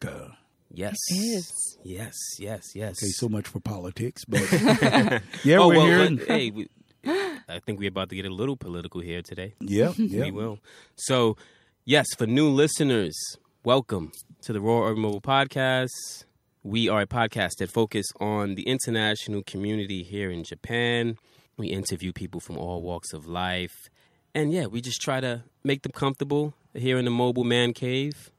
Yes. It is. Yes, yes, yes. Okay, so much for politics, but yeah, oh, we're well, here. But, hey, we, I think we're about to get a little political here today. Yeah, yeah. we will. So, yes, for new listeners, welcome to the Raw Urban Mobile Podcast. We are a podcast that focuses on the international community here in Japan. We interview people from all walks of life. And yeah, we just try to make them comfortable here in the mobile man cave.